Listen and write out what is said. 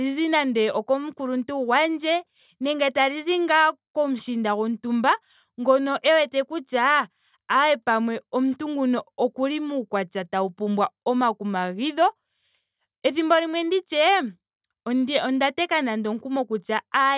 talizi nando okomukuluntu gwandje nenge pamwe talizi ngaa komushiinda gontumba ngono e wete kutya ae pamwe omuntu nguno okuli muukwatya tau pumbwa omakumagidho. Ethimbo limwe nditye ondi onda teka nando omukumo kutya ae